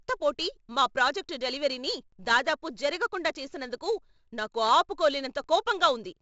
పోటీ మా ప్రాజెక్ట్ డెలివరీని దాదాపు జరగకుండా చేసినందుకు నాకు ఆపుకోలేనంత కోపంగా ఉంది.